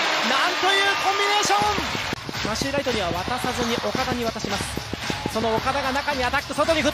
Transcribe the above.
なんというコンビネーションマシューライトには渡さずに岡田に渡しますその岡田が中にアタック外に振っ